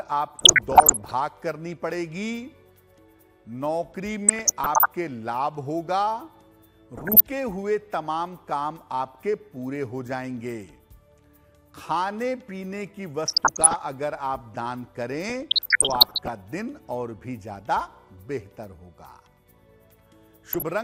आपको दौड़ भाग करनी पड़ेगी नौकरी में आपके लाभ होगा रुके हुए तमाम काम आपके पूरे हो जाएंगे खाने पीने की वस्तु का अगर आप दान करें तो आपका दिन और भी ज्यादा बेहतर होगा शुभ